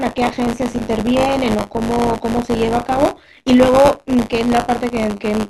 qué agencias intervienen o cómo, cómo se lleva a cabo. Y luego, mm, que es la parte que, que